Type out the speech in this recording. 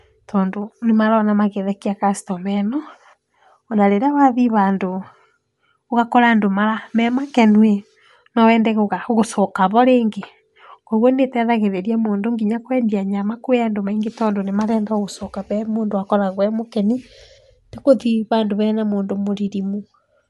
tondũ nĩmarona makĩthekia customer ĩno, ona rĩrĩa wathii handũ ũgakora andũ mema kenu ĩ, no wende gũcoka hau rĩngĩ, koguo nĩtethagĩrĩria mũndũ nginya kwendia nyama kwĩ andũ, tondũ marenda gũcoka he mũndũ akoragwo e mũkeni, ti kũthiĩ handũ hena mũndũ mũririmu.